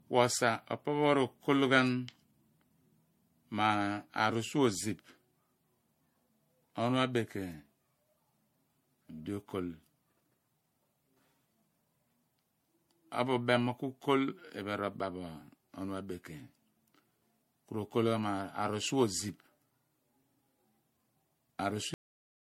ku osa opo pho ro kol ghan mo arusu osiph ohnu abekaany abuli okol ubo mbem mo ku/kol ipe r'oba bo ohnu abeen keeny ku rokol ghan mo arum oziph arusu